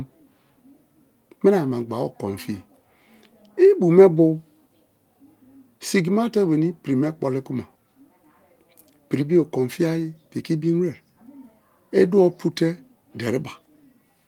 mina-ayi mengba o kon fiye i bu me bo sigimate weni pri me kpoli kuma pri bio kon fi-ayi piki bim-were, i dwor pu te deriba